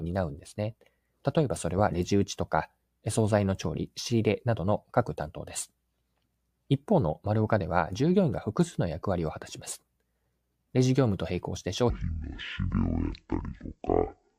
担うんですね。例えばそれはレジ打ちとか、惣菜の調理、仕入れなどの各担当です。一方の丸岡では従業員が複数の役割を果たします。レジ業務と並行して商品の仕入れをやったりとか、